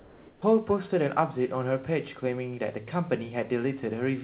Ho posted an update on her page claiming that the company had deleted her